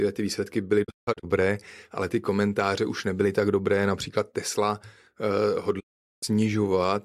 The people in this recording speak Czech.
ty výsledky byly docela dobré, ale ty komentáře už nebyly tak dobré. Například Tesla eh, hodlá snižovat